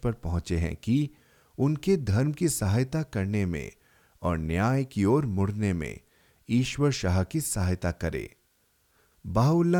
पर पहुंचे हैं कि उनके धर्म की सहायता करने में और न्याय की ओर मुड़ने में ईश्वर शाह की सहायता करे बाहुल्ला